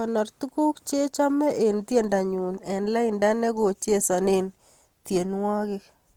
Konor tuguk chachame eng tyendonyu eng lainda negochesane tyenwogik